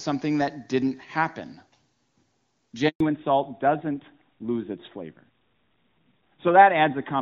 something that didn't happen. Genuine salt doesn't lose its flavor. So that adds a